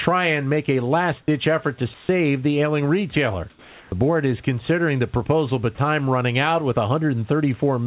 try and make a last ditch effort to save the ailing retailer. The board is considering the proposal, but time running out with a $134